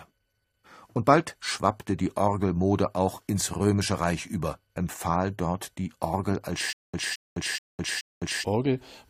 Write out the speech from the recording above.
Und bald schwappte die Orgelmode auch ins Römische Reich über. empfahl dort die Orgel als Orgel